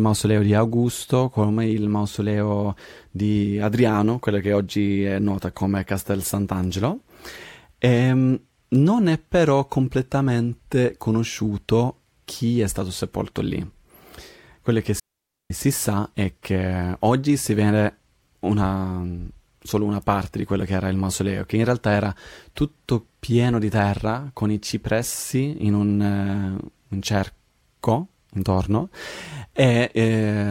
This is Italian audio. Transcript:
mausoleo di Augusto, come il mausoleo di Adriano, quello che oggi è nota come Castel Sant'Angelo. E, ehm, non è però completamente conosciuto chi è stato sepolto lì. Quello che si sa è che oggi si vede una, solo una parte di quello che era il mausoleo, che in realtà era tutto pieno di terra con i cipressi in un, uh, un cerco intorno e ehm,